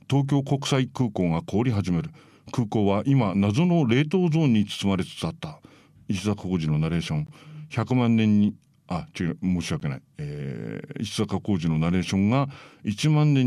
東京国際空港が凍り始める空港は今謎の冷凍ゾーンに包まれつつあった石坂浩二のナレーション100万年にあ違う申し訳ない、えー、石坂浩二のナレーションが1万年